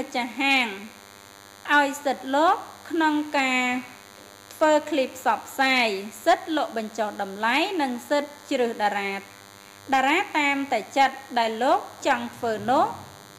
្ចាស់ហាងឲ្យសិទ្ធិលោកក្នុងការធ្វើឃ្លីបផ្សព្វផ្សាយសិទ្ធិលក់បញ្ចុះតម្លៃនិងសិទ្ធិជ្រើសតារាតារាតាមតែចិត្តដែលលោកចង់ធ្វើនោះ